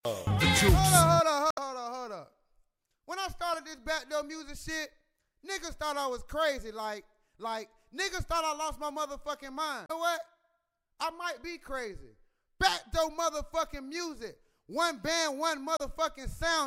Hold up, hold hold up, hold up. When I started this backdoor music shit, niggas thought I was crazy. Like, like, niggas thought I lost my motherfucking mind. know what? I might be crazy. Backdoor motherfucking music. One band, one motherfucking sound,